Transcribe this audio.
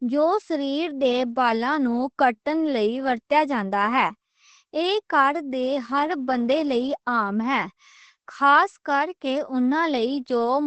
جو شریر دے والاں نوں کٹݨ لئی ورتیا جاندا ہے۔ ایہ ہر بندے لئی عام ہے۔ خاص کرکے اونہاں لئی جو